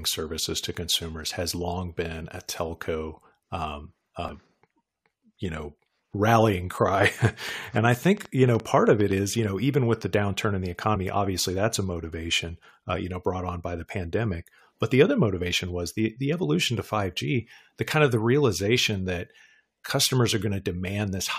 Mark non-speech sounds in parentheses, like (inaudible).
services to consumers has long been a telco, um, uh, you know, rallying cry. (laughs) and I think you know part of it is you know even with the downturn in the economy, obviously that's a motivation, uh, you know, brought on by the pandemic. But the other motivation was the the evolution to five G, the kind of the realization that customers are going to demand this